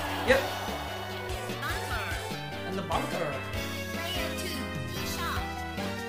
Yep. Bunker. And the bunker.